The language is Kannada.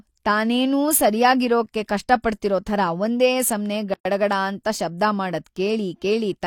ತಾನೇನೋ ಸರ್ಯಾಗಿರೋಕ್‌ ಕಷ್ಟಪಡ್ತಿರೋ ಥರ ಒಂದೇ ಸಮ್ನೇ ಗಡಗಡಾಂತ ಶಬ್ದ ಮಾಡದ್‌ ಕೇಳಿ ಕೇಳಿ